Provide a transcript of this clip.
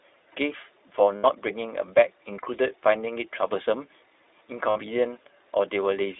gave for not bringing A bag included finding IT troublesome inconvenient or they were lazy